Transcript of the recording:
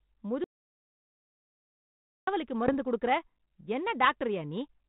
முதுகு வலிக்கு மருந்து குடுக்குற, என்ன டாக்டர் யா நீ?